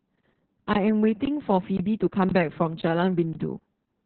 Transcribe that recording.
I am waiting for Phebe to come back from Jalan Rindu